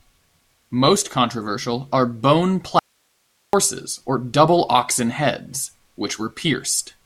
Most controversial are bone plaques horses or double oxen heads, which were pierced.